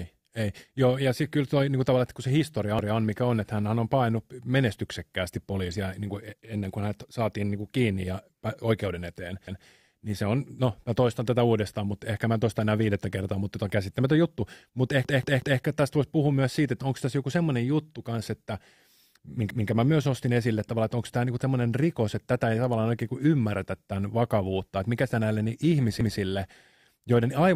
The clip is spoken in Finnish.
Ei. Joo, ja sitten kyllä toi, niin kuin tavallaan, että kun se historia on, mikä on, että hän on painut menestyksekkäästi poliisia niin kuin e-, ennen kuin hän saatiin niin kuin kiinni ja oikeuden eteen, niin se on, no mä toistan tätä uudestaan, mutta ehkä mä en toista enää viidettä kertaa, mutta tämä on käsittämätön juttu. Mutta ehkä tästä voisi puhua myös siitä, että onko tässä joku semmoinen juttu kanssa, että – minkä mä myös ostin esille tavallaan, että onko tämä niinku tämmöinen rikos, että tätä ei tavallaan oikein kuin ymmärretä tämän vakavuutta, että mikä tämä näille niin ihmisille, joiden aivan